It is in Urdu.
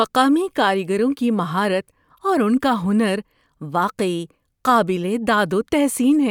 مقامی کاریگروں کی مہارت اور ان کا ہنر واقعی قابل داد و تحسین